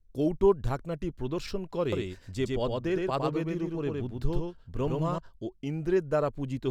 কৌটোর ঢাকনাটি প্রদর্শন করে যে, পদ্মের পাদবেদীর উপরে বুদ্ধ, ব্রহ্মা ও ইন্দ্রের দ্বারা পূজিত